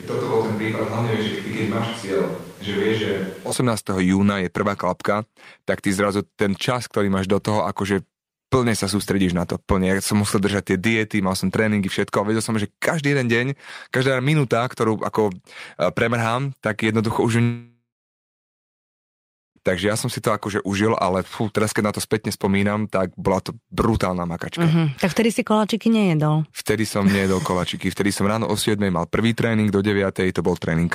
aj toto bol ten prípad, hlavne vieš, že ty keď máš cieľ, že vieš, že 18. júna je prvá klapka, tak ty zrazu ten čas, ktorý máš do toho, akože plne sa sústredíš na to, plne. Ja som musel držať tie diety, mal som tréningy, všetko a vedel som, že každý jeden deň, každá minúta, ktorú ako e, premrhám, tak jednoducho už ju Takže ja som si to akože užil, ale fú, teraz keď na to spätne spomínam, tak bola to brutálna makačka. Mm-hmm. Tak vtedy si kolačiky nejedol. Vtedy som nejedol kolačiky, vtedy som ráno o 7 mal prvý tréning do 9, to bol tréning